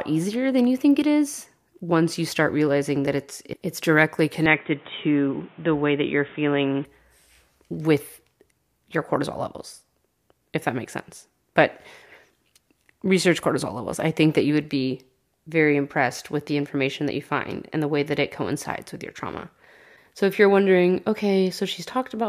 easier than you think it is once you start realizing that it's it's directly connected to the way that you're feeling with your cortisol levels if that makes sense but research cortisol levels i think that you would be very impressed with the information that you find and the way that it coincides with your trauma so if you're wondering okay so she's talked about